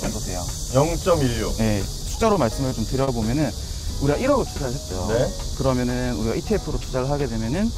정도 돼요. 0.16. 네, 숫자로 말씀을 좀 드려보면은 우리가 1억을 투자를 했죠 네. 그러면은 우리가 ETF로 투자를 하게 되면은